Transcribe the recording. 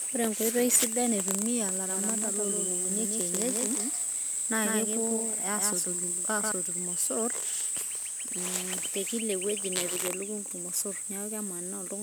Ore enkoitoi sidai naitumia ilaramatak lolukunguni naa kepuo asotu irmosor te kila ewueji nepik elukungu irmosor, niaku kemanaa